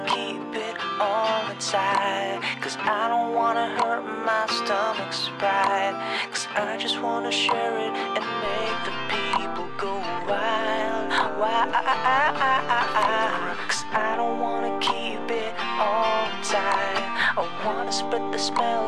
keep it all inside. Cause I don't wanna hurt my stomach's pride. Cause I just wanna share it and make the Cause I don't wanna keep it all tight. I wanna spread the smell